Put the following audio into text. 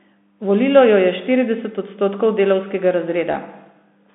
Volilo jo je štirideset odstotkov delavskega razreda.